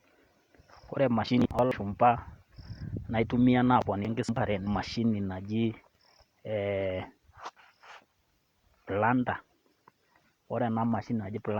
Ore emashini oo lashumba naitumia naaponiki enkisampuare, naa emashini naji e Planter, ore ena mashini naji